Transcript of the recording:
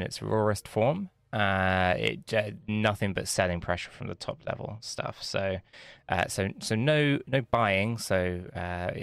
its rawest form, uh, it uh, nothing but selling pressure from the top level stuff. So, uh, so so no no buying. So yeah,